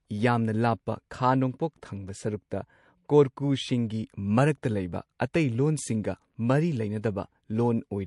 ꯌꯥꯝꯅ ꯂꯥꯞꯄ ꯈꯥ ꯅꯣꯡꯄꯣꯛ ꯊꯪꯕ ꯁꯔꯨꯛꯇ ꯀꯣꯔꯀꯨꯁꯤꯡꯒꯤ ꯃꯔꯛꯇ ꯂꯩꯕ ꯑꯇꯩ ꯂꯣꯟ ꯁꯤꯡꯒ ꯃꯔꯤ ꯂꯩꯅꯗꯕ ꯂꯣꯟ